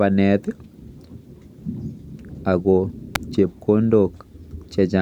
lipanet ako chepkondok chechang